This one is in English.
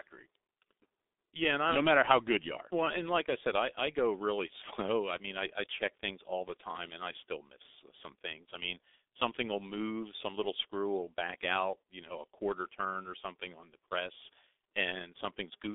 factory. Yeah, and I no matter how good you are. Well, and like I said, I, I go really slow. I mean, I, I check things all the time, and I still miss some things. I mean, something will move, some little screw will back out, you know, a quarter turn or something on the press, and something's